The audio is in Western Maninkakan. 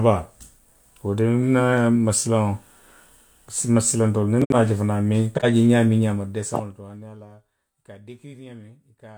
baa wo de nna la masilaŋo, masilaŋo nnene maŋ a je fanaŋ. Bari nka je ňaamiŋ ňaama deeseŋolu to. aniŋ a la, i ka a dekiriiri ňaamiŋ, i ka